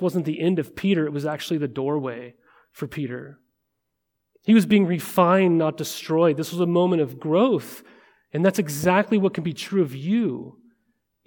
wasn't the end of Peter, it was actually the doorway for Peter. He was being refined, not destroyed. This was a moment of growth. And that's exactly what can be true of you